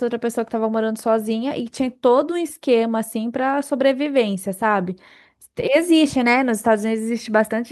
outra pessoa que estava morando sozinha e tinha todo um esquema assim para sobrevivência, sabe? Existe, né? Nos Estados Unidos existe bastante